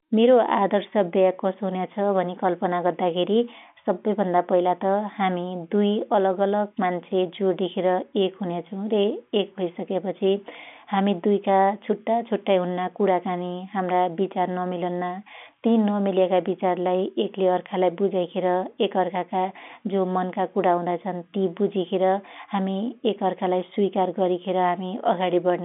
मेरो आदर्श ब्या कसो हुन्या छ भनी कल्पना गद्दाखेरी सब्बै भन्दा पहिले त हामि दुई अलग अलग मान्छे जाडीखेर एक हुन्या छु रे एक भैसक्या पछि हामी दुईका छुट्टा छुट्टै हुन्ना कुणाकानि हाम्रा बिचार नमिलन्ना ति नमिल्याका बिचारलाई एकले अर्कालाई बुझाइखेर एक अर्काका जो मनका कुणा हुदा छन् ति बुजीखेर हामि एक अर्कालाई स्विकार गरीखेर हामि अगाडी बढ्न्या